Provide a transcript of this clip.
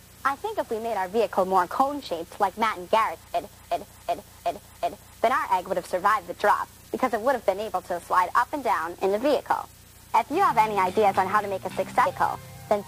I think if we made our vehicle more cone-shaped like Matt and Garrett then our egg would have survived the drop because it would have been able to slide up and down in the vehicle. If you have any ideas on how to make a successful vehicle, then